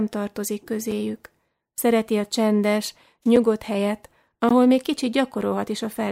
tartozik közéjük. Szereti a csendes, nyugodt helyet, ahol még kicsit gyakorolhat is a